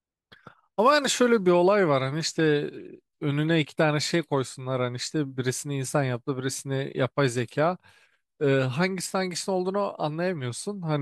Ama yani şöyle bir olay var hani işte önüne iki tane şey koysunlar hani işte birisini insan yaptı, birisini yapay zeka. e, hangisi hangisinin olduğunu anlayamıyorsun.